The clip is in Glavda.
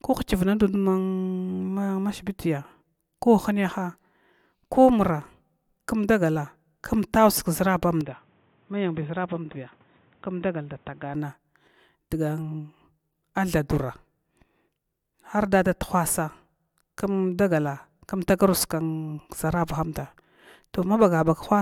ko higvna nud ma shibitiya ko hinyaha ko mura, kum dagala km ta usa kʒrabamda ma yanbi ʒra bam diga kmdagal da ta gana dga thadura, har da ola ta whasa kmdagala da ta us kʒrabahamida, to ma bagabag